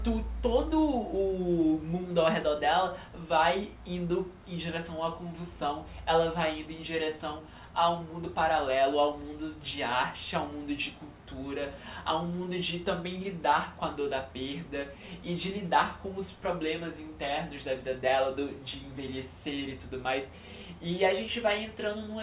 todo o mundo ao redor dela vai indo em direção à convulsão, ela vai indo em direção a um mundo paralelo, ao mundo de arte, ao mundo de cultura, ao mundo de também lidar com a dor da perda e de lidar com os problemas internos da vida dela, do, de envelhecer e tudo mais. E a gente vai entrando numa